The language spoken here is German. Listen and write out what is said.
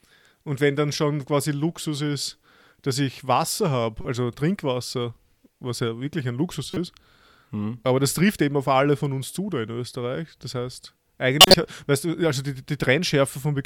Und wenn dann schon quasi Luxus ist, dass ich Wasser habe, also Trinkwasser, was ja wirklich ein Luxus ist, mhm. aber das trifft eben auf alle von uns zu da in Österreich. Das heißt, eigentlich, weißt du, also die, die Trennschärfe vom